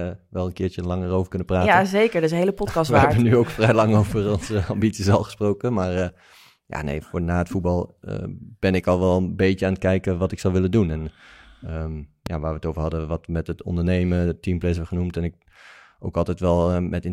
wel een keertje langer over kunnen praten. Ja, zeker. Dat is een hele podcast waard. we hebben nu ook vrij lang over onze ambities al gesproken. Maar eh, ja, nee, voor na het voetbal ben ik al wel een beetje aan het kijken wat ik zou willen doen. En ehm, ja, waar we het over hadden, wat met het ondernemen, het teamplays hebben genoemd. En ik ook altijd wel ehm, met